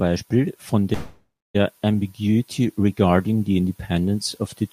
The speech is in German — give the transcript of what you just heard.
Beispiel von der "ambiguity regarding the independence of the